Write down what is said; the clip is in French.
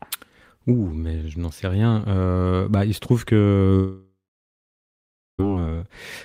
Ouh, mais je n'en sais rien. Euh, bah, il se trouve que effectivement